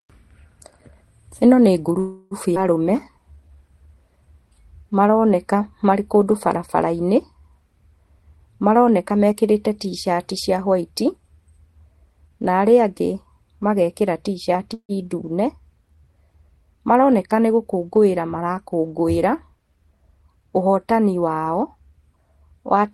ĩno nĩ ngurubu arũme maroneka marĩ kũndũ barabara-inĩ maroneka mekĩrĩte t-shirt cia white na arĩa angĩ magekĩra t-shirt ndune maroneka nĩ gũkũngũĩra marakũngũĩra ũhotani wao wa